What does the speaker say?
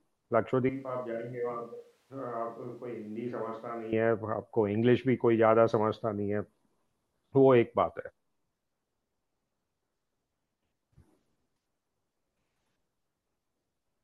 लक्षद्वीप आप जाएंगे वहाँ पर आप कोई हिंदी समझता नहीं है आपको इंग्लिश भी कोई ज़्यादा समझता नहीं है वो एक बात है